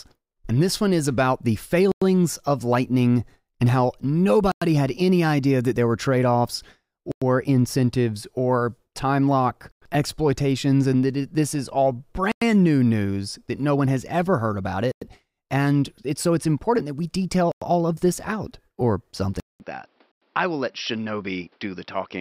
And this one is about the failings of Lightning and how nobody had any idea that there were trade offs or incentives or time lock exploitations, and that it, this is all brand new news that no one has ever heard about it. And it's, so it's important that we detail all of this out, or something like that. I will let Shinobi do the talking uh, before